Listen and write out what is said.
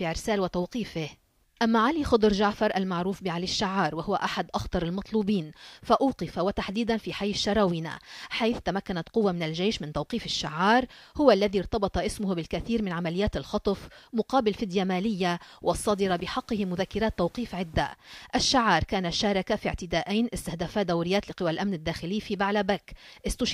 عرسال وتوقيفه أما علي خضر جعفر المعروف بعلي الشعار وهو أحد أخطر المطلوبين فأوقف وتحديدا في حي الشراوينة حيث تمكنت قوة من الجيش من توقيف الشعار هو الذي ارتبط اسمه بالكثير من عمليات الخطف مقابل فدية مالية والصادرة بحقه مذكرات توقيف عدة الشعار كان شارك في اعتداءين استهدفا دوريات لقوى الأمن الداخلي في بعلبك استشهد